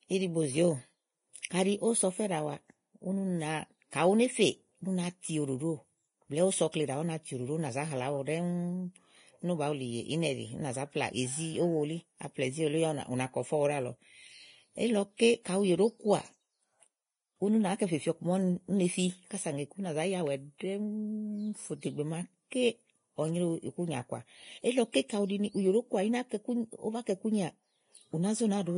Íɖigbo zì̃iówò, kàɖi ówò so ɔfɛ́ ɖàa wa úni na wa kàɖi u ne fè, ú na ti wo ɖòɖòówò blɛ́ɛ́ ówó so ɔkle ɖàa ú na ti wo ɖòɖòówò únà zá hlaàówò ɖɛ́ɛ́ ŋu úni ówó bàá wùlì yè ìnɛ̀ ɖì ú nà za plaà izìówò li, a plaà izíówò lí yá ù nà kɔ ɔfɔ̀ówo ɖialɔ eli lɔ ké kàɖi ùyè ɖòó kɔà úni ú na kɛ̀ fèfi ɔku màa ú ne fi kása ŋè ìku ún ú nà záya wɛ̀ɖɛ́ɛ́nŋú fo do ìgbè màa ké ɔ nyréwu ikúnyà kɔà. Eli lɔ ke kaɖi ù ɖini ù yè ɖòó koà i ná kɔ ikúnyè a ówó bá kɔ ikúnyè à, ù ná ze ú náa ɖò